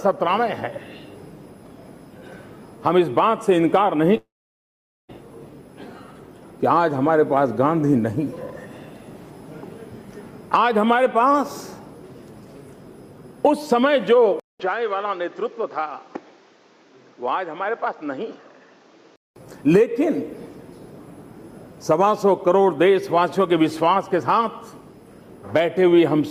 में हैं हम इस बात से इनकार नहीं कि आज हमारे पास गांधी नहीं है आज हमारे पास उस समय जो ऊंचाई वाला नेतृत्व था वो आज हमारे पास नहीं है लेकिन सवा सौ करोड़ देशवासियों के विश्वास के साथ बैठे हुए हम